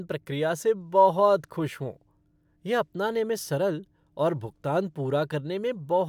प्रक्रिया से बहुत खुश हूँ। यह अपनाने में सरल और भुगतान पूरा करने में बहुत